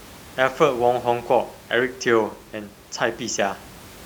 Alfred Wong Hong Kwok Eric Teo and Cai Bixia